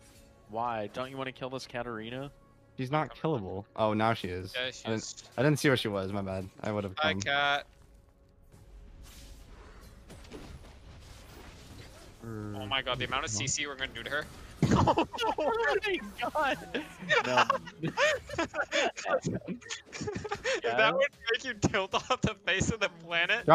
Why? Don't you want to kill this Katarina? She's not killable. Oh, now she is. Yeah, she I, Didn't, I didn't see where she was. My bad. I would have. Hi, cat. Oh my god, the amount of CC we're gonna do to her. oh my god! if that would make you tilt off the face of the planet.